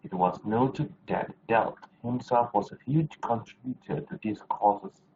It was noted that Delp himself was a huge contributor to these causes.